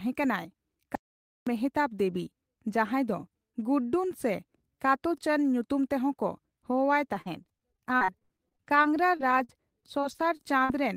ᱠᱟᱱᱟᱭ ᱢᱮᱦᱚᱛᱟᱵ ᱫᱮᱵᱤ, ᱡᱟᱸᱦᱟᱭ ᱫᱚ ᱜᱩᱰᱰᱚᱱ ᱥᱮ ᱠᱟᱛᱳᱪᱚᱱ ᱧᱛᱩᱢ ᱛᱮᱦᱚᱸ ᱠᱚ ᱦᱚᱦᱚᱣᱟᱭ ᱛᱟᱸᱦᱮᱫ ᱟᱨ ᱠᱟᱝᱨᱟᱨ ᱨᱟᱡᱽ ᱥᱚᱥᱟᱨ ᱪᱟᱸᱫ ᱨᱮᱱ